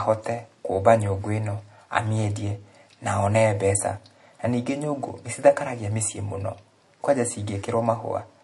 ahote kũmba nyũngũ ĩno, amĩendie, na one mbeca. Na ningĩ nyũngũ nĩcithakaragia mĩciĩ mũno. Kwanja cingĩkĩrũo mahũa,